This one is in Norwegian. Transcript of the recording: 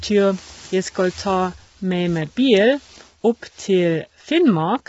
betyr, jeg skal ta med meg bil opp til Finnmark.